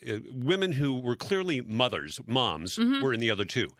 uh women who were clearly mothers, moms, mm-hmm. were in the other two.